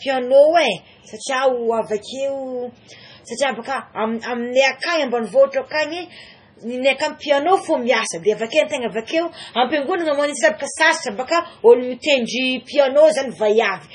piano é satria avakeo satria avaka am- amignay akagny ambanivohitra be akagny nenay akany piano fo miasa avakeo avakeo ampiangonana manisa sasatra baka olo mitendry piano zagny vaiavy